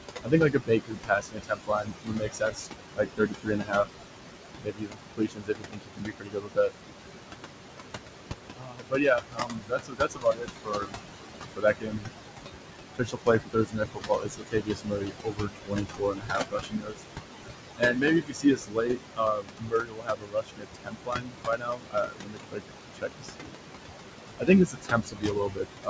I think like a Baker passing attempt line would make sense, like 33 and a half maybe even completions if you think he can be pretty good with that. Uh, but yeah, um, that's that's about it for for that game. Official play for Thursday Night Football is Latavius Murray over 24 and a half rushing yards. And maybe if you see us late, uh, Murray will have a rushing attempt line by now. Uh, let me quick check to see. I think his attempts would be a little bit um,